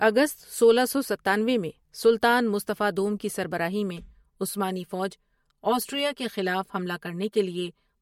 اگست سولہ سو ستانوے میں سلطان مصطفی دوم کی سربراہی میں عثمانی فوج آسٹریا کے خلاف حملہ کرنے کے لیے